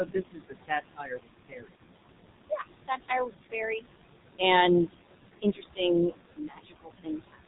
this is a satire with fairies. Yeah, satire with fairies and interesting magical things